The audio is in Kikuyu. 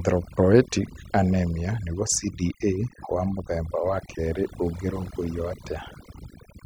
dyserythropoietic anemia (CDA) wa mũthemba wa kerĩ ũngĩrũmbũiyo atĩa?